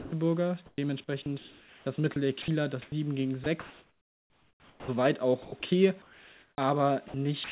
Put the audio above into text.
Magdeburger, dementsprechend das Mittel der Kieler, das 7 gegen 6. Soweit auch okay, aber nicht